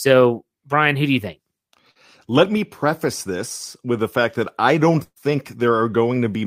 So, Brian, who do you think? Let me preface this with the fact that I don't think there are going to be